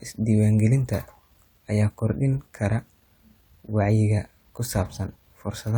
is-diiwaangelinta ayaa kordhin kara wacyiga ku saabsan fursadaha